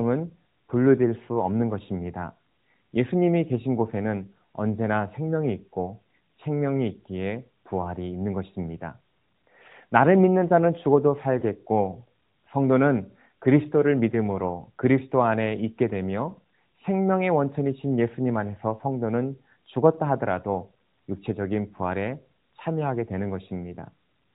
분류될 수 없는 것입니다. 예수님이 계신 곳에는 언제나 생명이 있고 생명이 있기에 부활이 있는 것입니다. 나를 믿는 자는 죽어도 살겠고 성도는 그리스도를 믿음으로 그리스도 안에 있게 되며 생명의 원천이신 예수님 안에서 성도는 죽었다 하더라도 육체적인 부활에 참여하게 되는 것입니다.